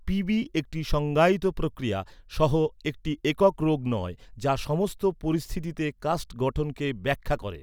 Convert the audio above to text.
পীবী একটি সংজ্ঞায়িত প্রক্রিয়া সহ একটি একক রোগ নয় যা সমস্ত পরিস্থিতিতে কাস্ট গঠনকে ব্যাখ্যা করে।